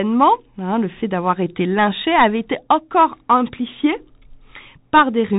l'événement, hein, le fait d'avoir été lynché, avait été encore amplifié par des